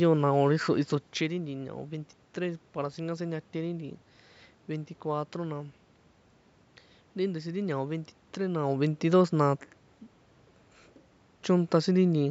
na o̱ ri xrohi tsoche ri nti ña̱o veititre para tsꞌinkaseñate ri nti veinticuatro na, ri ndesi ri ña̱o veintitre na o̱ veintidos na chónṭa sin ri nti